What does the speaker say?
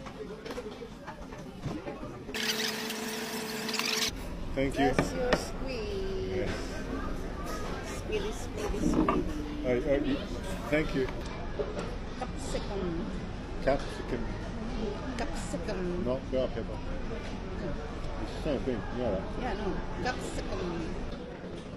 Thank you. That's your squeeze. Yes. I, I, thank you. Capsicum. Capsicum. Capsicum. Not bell pepper. No. It's the same thing, Yeah. Yeah, no. Capsicum.